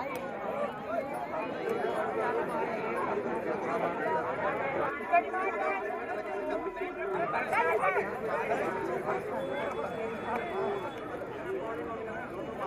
Thank you.